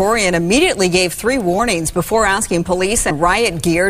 Krekorian immediately gave three warnings before asking police and riot gear